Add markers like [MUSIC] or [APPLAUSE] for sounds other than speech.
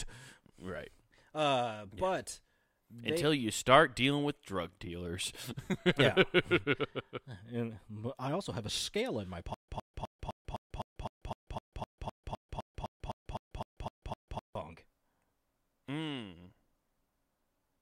Right. Uh, yeah. But they, until you start dealing with drug dealers. yeah. [LAUGHS] [LAUGHS] And I also have a scale in my pocket Punk. Mm.